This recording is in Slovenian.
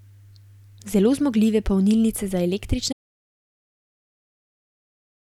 Zelo zmogljive polnilnice za električne